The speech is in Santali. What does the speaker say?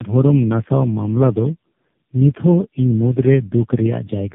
ᱵᱷᱚᱨᱚᱢ ᱱᱟᱥᱟᱣ ᱢᱟᱢᱞᱟ ᱫᱚ ᱱᱤᱛᱦᱚᱸ ᱤᱧ ᱢᱩᱫᱽᱨᱮ ᱫᱩᱠᱷ ᱨᱮᱭᱟᱜ ᱡᱟᱭᱜᱟ